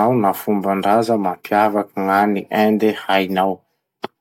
na fomban-draza mampiavaky gn'any Indy hainao?